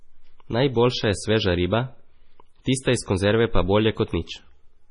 Najboljša je sveža riba, tista iz konzerve pa bolje kot nič.